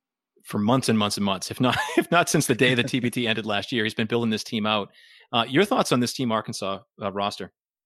for months and months and months, if not if not since the day the TBT ended last year. He's been building this team out. Uh, your thoughts on this team Arkansas uh, roster?